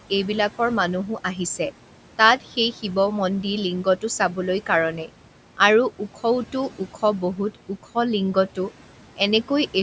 এইবিলাকৰ মানুহো আহিছে তাত সেই শিৱ মন্দি লিংগটো চাবলৈ কাৰণে আৰু ওখওতো ওখ বহুত ওখ লিংগটো এনেকৈ